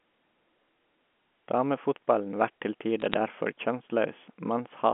Damefotballen vert til tider derfor kjønnslaus, mannshatande,